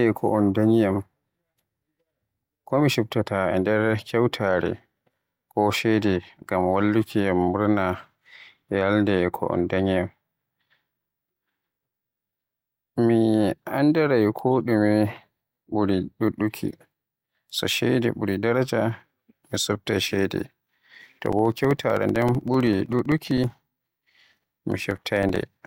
ko un danyiyam ko mi chubtata nder kyawtaare ko ceede ngam wallukiyam murna e nyalde ko un danyi yam. Mi ndaaray ko ɗume ɓuri ɗuɗɗuki, so ceede ɓuri daraja, mi chubtay ceede, to bo kyawtare nden ɓuri ɗuɗɗuki mi chubtay nde.